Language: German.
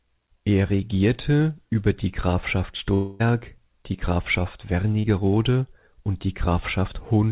Er regierte über die Grafschaft Stolberg, die Grafschaft Wernigerode und die Grafschaft